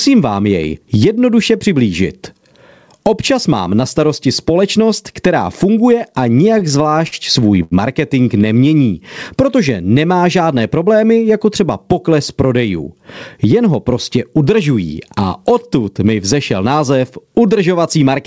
vám jej jednoduše přiblížit. Občas mám na starosti společnost, která funguje a nijak zvlášť svůj marketing nemění, protože nemá žádné problémy, jako třeba pokles prodejů. Jen ho prostě udržují a odtud mi vzešel název udržovací